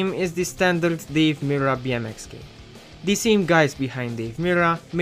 is the standard Dave Mirra BMX game. The same guys behind Dave Mirra